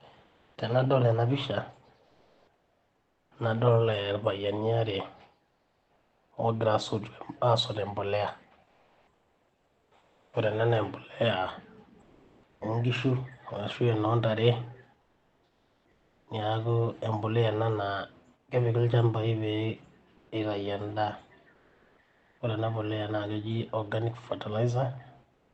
Tenadol enapisha nadol irpayiani are ogira aot embolea obkishu ashubenontare neaku empolea ena na lepiki lchambai peitau endaa ore ena na organic fertiliser